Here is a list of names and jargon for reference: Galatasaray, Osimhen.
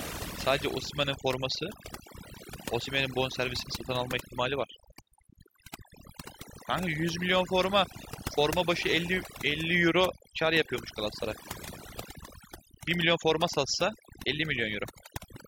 sadece Osimhen'in forması, Osimhen'in bonservisini satın alma ihtimali var. Kanka 100 milyon forma, forma başı 50 50 euro kar yapıyormuş Galatasaray. Bir milyon forma satsa 50 milyon euro.